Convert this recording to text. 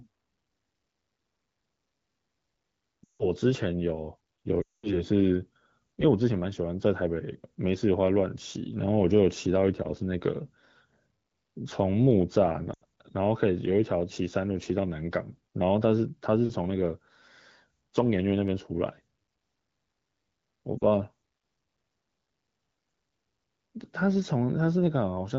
我之前有有是，因为我之前蛮喜欢在台北没事的话乱骑，然后我就有骑到一条是那个从木栅那，然后可以有一条骑山路骑到南港，然后但是它是从那个中研院那边出来，我不道他是从他是那个好像